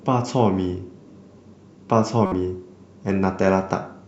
Bak Chor Mee Bak Chor Mee and Nutella Tart